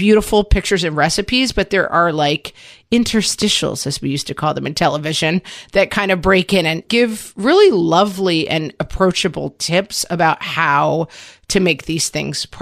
beautiful pictures and recipes, but there are like interstitials, as we used to call them in television, that kind of break in and give really lovely and approachable tips about how to make these things